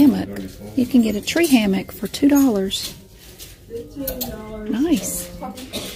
hammock. You can get a tree hammock for $2. Nice.